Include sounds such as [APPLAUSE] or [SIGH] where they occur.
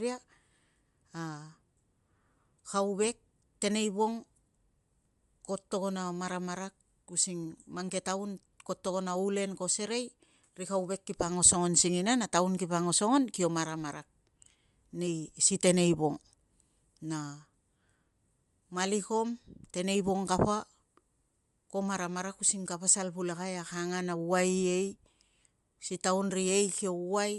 niria [HESITATION] kauvek teneivong, ko togon a maramarak using mang ke taun ko togon a ulen ko serei, ri kauvek kipang osongon singina. Na taun kipa angosongon kio maramarak [HESITATION] ni si tenei vong. Na malikom [NOISE] tenei vong kapa ko maramarak using ka pasal pulakai a ka angan a uai i ei si taun ri ei kio uai.